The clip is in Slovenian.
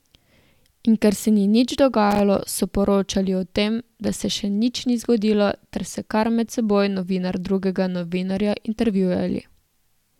In ker se ni nič dogajalo, so poročali o tem, da se še nič ni zgodilo ter se kar med seboj, novinar drugega novinarja, intervjuvali.